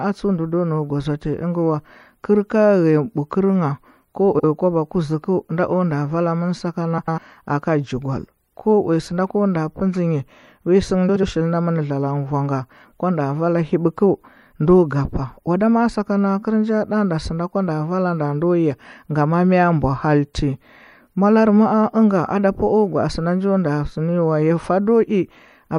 a tsuɚ ndu ndo nau go zoa tai ɚngɚula kɚr ka hghɚa ɓu kɚr ngha ko uya kwaba ku kɚu nda o nda vala ngha aka njugwal ko sɚno ko nda pɚ dȝɚ nyi wi ngɚ njo shilna mɚna dlolang vwa nga kwa nda vala hɚbɚkɚu ndo gapa owada ma’a kɚl nja nda. a nda sɚ ndu kwa nda vala nda ndo ya ngama miɚ mbwo halti molarɚ a’o ɚnga ada pa. a gwa’a sɚ na njo nda sɚ nɚ nyi wa ya fa ndo i